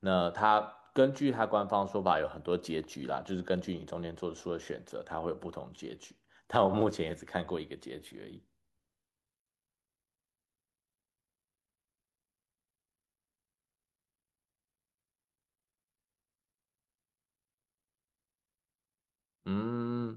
那它根据它官方说法有很多结局啦，就是根据你中间做出的选择，它会有不同结局。但我目前也只看过一个结局而已。嗯，